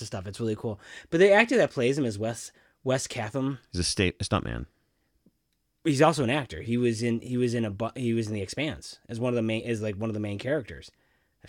of stuff. It's really cool. But the actor that plays him is Wes Wes Chatham. He's a state stuntman. He's also an actor. He was in he was in a he was in The Expanse as one of the main as like one of the main characters. If